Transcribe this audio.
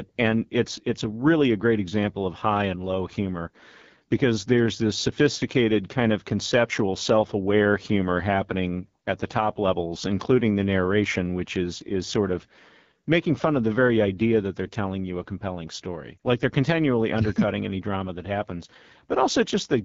And it's it's a really a great example of high and low humor because there's this sophisticated kind of conceptual self-aware humor happening at the top levels, including the narration, which is is sort of making fun of the very idea that they're telling you a compelling story. Like they're continually undercutting any drama that happens, but also just the